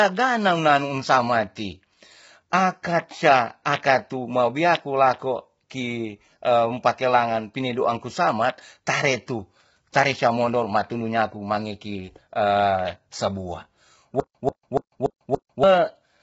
ganang na nun samati akat sia akatu ma wia kulako ki e empakelangan pinidu angku samat tare tu tare sia mondor mantundu nyaku mange ki e sabua se